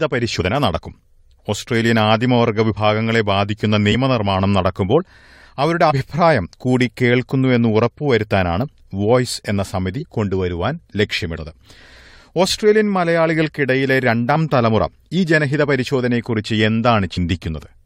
പരിശോധന നടക്കും ഓസ്ട്രേലിയൻ ആദിമവർഗ വിഭാഗങ്ങളെ ബാധിക്കുന്ന നിയമനിർമ്മാണം നടക്കുമ്പോൾ അവരുടെ അഭിപ്രായം കൂടി കേൾക്കുന്നു എന്ന് ഉറപ്പുവരുത്താനാണ് വോയിസ് എന്ന സമിതി കൊണ്ടുവരുവാൻ ലക്ഷ്യമിടുന്നത് ഓസ്ട്രേലിയൻ മലയാളികൾക്കിടയിലെ രണ്ടാം തലമുറ ഈ ജനഹിത പരിശോധനയെക്കുറിച്ച് എന്താണ് ചിന്തിക്കുന്നത്